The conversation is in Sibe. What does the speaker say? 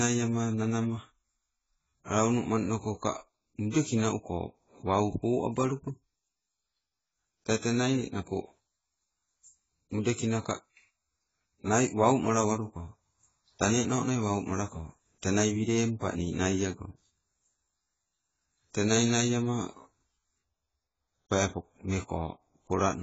naiama nanama, launumanokoka mudekina uko, wau po abaluko. Tete nai napo, onudekinaka nai wamalawaluko, tanenonai wau malako, tena wileng pani nai ago. Tena nai ama peepo meko, polano.